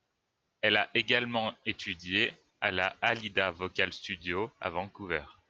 Elle a également étudié à la Alida Vocal Studio à Vancouver.